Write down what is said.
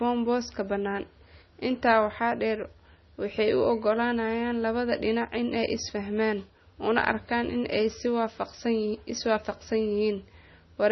habboon booska bannaan. Intaa waxaa dheer, waxay u oggolaanayaan labada dhinac in ay is fahmaan, una arkaan in ay is waafaqsan yihiin.